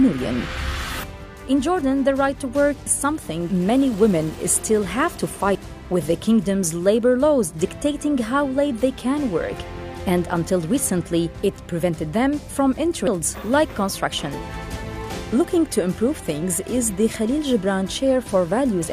million. In Jordan, the right to work something many women still have to fight with the kingdom's labor laws dictating how late they can work and until recently, it prevented them from entering fields like construction. Looking to improve things is the Kahlil Gibran Chair for Values